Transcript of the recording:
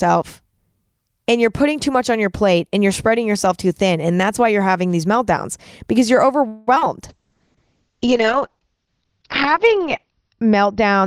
yourself and you're putting too much on your plate and you're spreading yourself too thin. And that's why you're having these meltdowns because you're overwhelmed. You know, having meltdowns